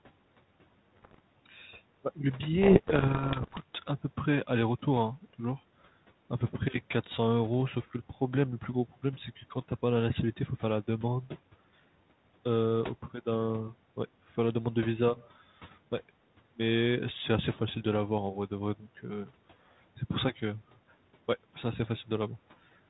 Bah, Le billet euh, coûte à peu près aller-retour, hein, toujours, à peu près 400 euros. Sauf que le problème, le plus gros problème, c'est que quand t'as pas la nationalité, faut faire la demande euh, auprès d'un, ouais, faut faire la demande de visa. Ouais, mais c'est assez facile de l'avoir en vrai de vrai. Donc euh, c'est pour ça que, ouais, c'est assez facile de l'avoir.